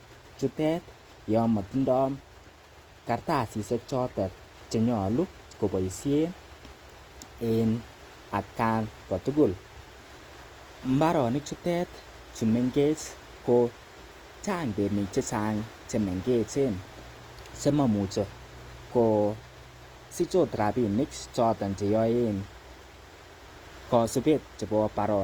chutet yon motindoi kartasishek choton che nyolu koboisien en atkan kotugul. Mbarenik chutet chu mengech ko chang temik che chang che mengech che mamuche kosich ot rabinik choton che yoen kosibet chebo baronok.